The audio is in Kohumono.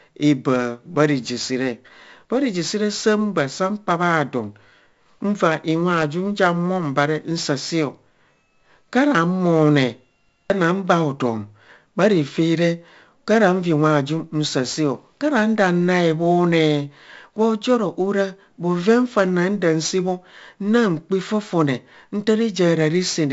ebạạ bhara je bha reje saa re saa baa mpaa bha don nva inwe ajum ja humo mbaa re nsasạạ o, kara moone, nta na baa otom eka refe re kara nva inwe ajum nsasaa o, kara nda na ebone, gwo joro bhoven fa re da saa bho na kpa fofone nta reje araa ra sene